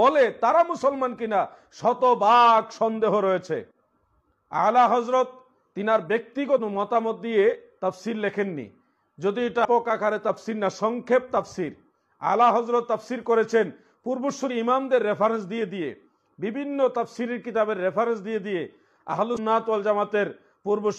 বলে তারা মুসলমান কিনা শতভাগ সন্দেহ রয়েছে আলা হজরত তিনার ব্যক্তিগত কোনো মতামত দিয়ে তাফসির লেখেননি যদি এটা ব্যাপক আকারে তাফসির না সংক্ষেপ তাফসির আলা হজরত তাফসির করেছেন পূর্বশ্বরী ইমামদের রেফারেন্স দিয়ে দিয়ে বিভিন্ন তাফসিরের কিতাবের রেফারেন্স দিয়ে দিয়ে আহলুসন্নাত ওয়াল জামাতের পূর্বশ্বরী